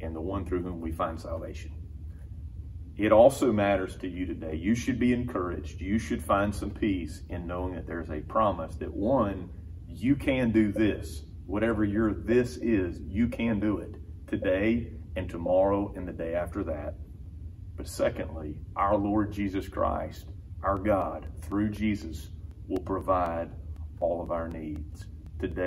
and the one through whom we find salvation. It also matters to you today. You should be encouraged. You should find some peace in knowing that there's a promise that one, you can do this Whatever your this is, you can do it today and tomorrow and the day after that. But secondly, our Lord Jesus Christ, our God, through Jesus, will provide all of our needs. Today